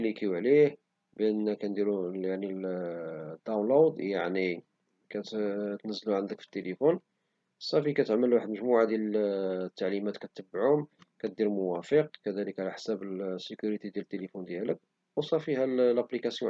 كنكليكيو عليه وكنديرو الدونلود يعني كتنزلو عندك في التيليفون وكتعمل جموعة ديال التعليمات كتبعوم كدير موافق على حساب السيكيوريتي ديال التيليفون ديالك وصافي ها الأبليكاسيون